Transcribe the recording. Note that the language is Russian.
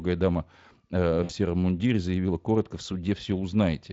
дама в сером мундире заявила коротко «в суде все узнаете».